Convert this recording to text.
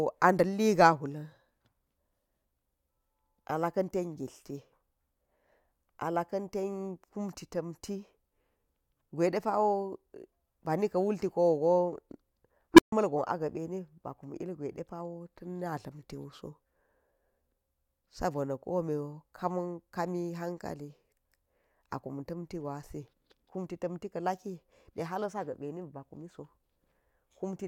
a da̱li i ga hwula̱n a laka̱n ten ga̱tla a lakan ten kum ti tamti gwedepawo bani ka wulti kowu go mal gon a ga̱bemiba kum ilgwe depawo ta̱na dlam ti wu so, sabo na̱ komi wo kami hankali a kum ta̱mti gwasi kumtitimti ka̱ la̱ki yek hal sa ga̱ be mba kumi so kum ti